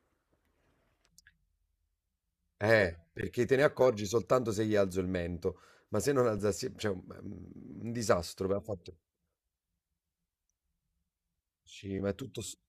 Eh, perché te ne accorgi soltanto se gli alzo il mento, ma se non alzassi, cioè, un un disastro, ha fatto. Sì, ma è tutto... s-